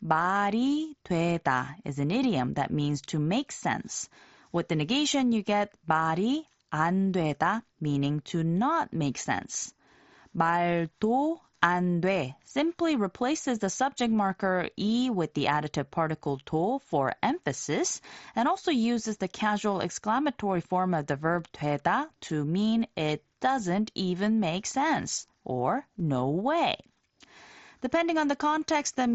말이 되다 is an idiom that means to make sense. With the negation, you get 말이 안 되다, meaning to not make sense. 말도 안돼 simply replaces the subject marker e with the additive particle to for emphasis and also uses the casual exclamatory form of the verb 되다 to mean it doesn't even make sense or no way. Depending on the context, the